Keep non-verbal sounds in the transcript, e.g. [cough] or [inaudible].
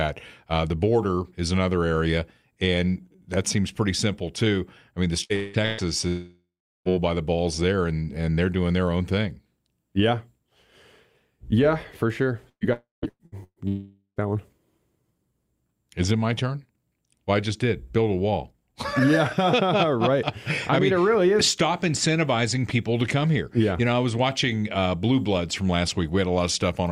that. Uh, the border is another area, and that seems pretty simple too. I mean, the state Texas bull by the balls there, and and they're doing their own thing. Yeah, yeah, for sure. You got you that one? Is it my turn? Well, I just did build a wall. [laughs] yeah, [laughs] right. I, I mean, mean, it really is. Stop incentivizing people to come here. Yeah. You know, I was watching uh, Blue Bloods from last week. We had a lot of stuff on